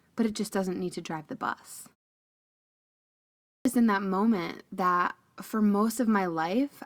but it just doesn't need to drive the bus. in that moment that for most of my life,